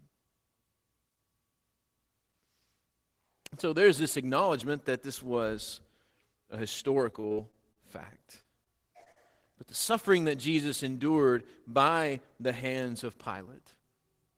So there's this acknowledgement that this was a historical fact. But the suffering that Jesus endured by the hands of Pilate